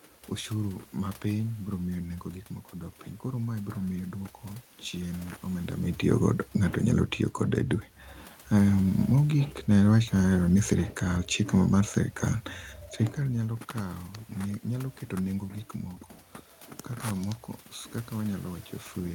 oshuru ma piny biro miyo nengo gikmoko dok piny. Koro ma biro miyo duoko chien omenda ma itiyo godo, ma ngato nyalo tiyo go e dwe. Mogik, ne wach ni sirkal ,chike ma sirkal, sirkal nyalo keto nengo gik moko kaka wanyalo wacho fuel,